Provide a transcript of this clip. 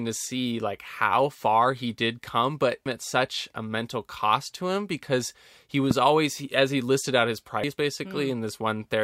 to see like how far he did come but at such a mental cost to him because he was always as he listed out his priorities basically mm. in this one